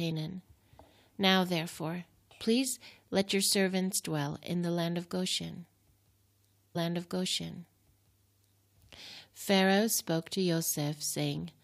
Canaan. Now, therefore, please let your servants dwell in the land of Goshen. Pharaoh spoke to Yosef, saying,